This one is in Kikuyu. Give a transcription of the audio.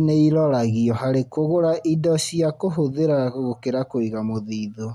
nĩiroragio harĩ kũgũra indo cia kũhũthĩra gũkira kũiga mũthithũ